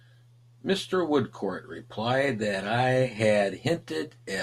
Mr. Woodcourt replied that I had hinted